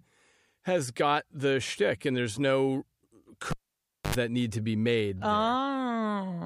has got the shtick, and there's no that need to be made. There. Oh.